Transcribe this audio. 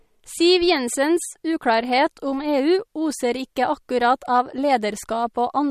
Siv Jensens uklarhet om EU oser ikke akkurat av lederskap og